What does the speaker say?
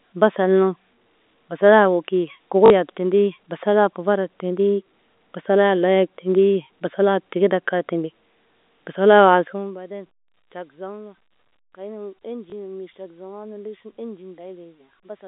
basal nu, basalaayek ki kukuyak tindi, basalayek fafarak tindi, basalayek layak tindi, basalayek tigidak kaa tindi basalayek aasuŋ baaden cak zoŋnu kaynu enjii nu mbul cek zoŋoonu ndochu enjin nayteeti, basal